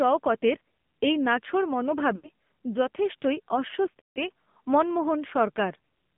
শওকতের, এই নাছোড় মনোভাবে, যথেষ্টই, অস্বস্তিতে মনমোহন সরকার